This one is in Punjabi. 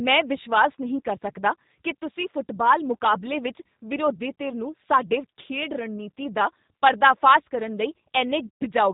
ਮੈਂ ਵਿਸ਼ਵਾਸ ਨਹੀਂ ਕਰ ਸਕਦਾ ਕੀ ਤੁਸੀਂ ਫੁੱਟਬਾਲ ਮੁਕਾਬਲੇ ਵਿੱਚ ਵਿਰੋਧੀ ਧਿਰ ਨੂੰ ਸਾਡੀ ਖੇਡ ਰਣਨੀਤੀ ਦਾ ਪਰਦਾਫਾਸ਼ ਕਰਨ ਲਈ ਇੰਨੇ ਨਾਲਾਂ ਜਾਓਗੇ।